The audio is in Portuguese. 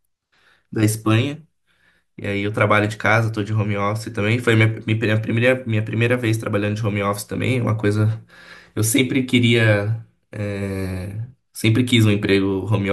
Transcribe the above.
da Espanha. E aí eu trabalho de casa, tô de home office também. Foi minha, mi- minha primeira, minha primeira vez trabalhando de home office também. É Uma coisa. Eu sempre queria. eh, Sempre quis um emprego home